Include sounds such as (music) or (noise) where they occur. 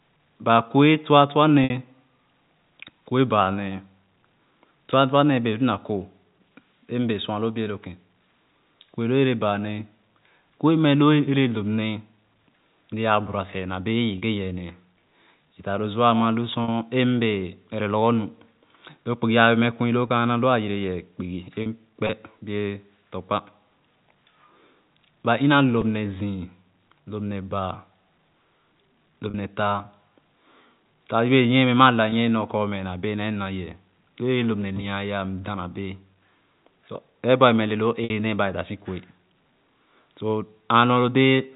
ba kue tua-tuah nee kue baa nee tua-tuah nee bee lu na kooh e mbee sualoo bìe lokèn kue loo a ɛrɛ baa nee kue mmɛloo ere lóp nee mle aa bura seh na bee yììge yèeh a taah lo zua lu sor m bee ɛrɛ lorgor nu lo kpugì ãã wɛɛ mɛ kuì loo kaana lo a yere yeeh kpugì lomkpe (noise) bìe tɔkpa ba èna lóp-ne-zìì lop-ne-baa lop-ne-taah sa yebe nyìe mɛ ma nornu kor mɛ na bee naa le na yeeh lo a ɛrɛ lop-ne-mà m da na bee (noise) eebu a bee mɛ le loo ee nee baa dasi kue aanor lo dɛɛ